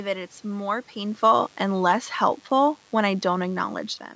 that it's more painful and less helpful when I don't acknowledge them.